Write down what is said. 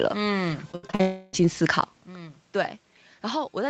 了，嗯，我就开新思考，嗯，对，然后我再